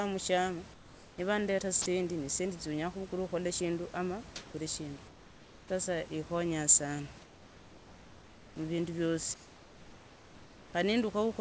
mashama nivandetere zisendi, nizisendi tzia unyala khuvugula shindu ama uyulu shindu sasa ingonyanya sana, muindu viosi, khari, nindukha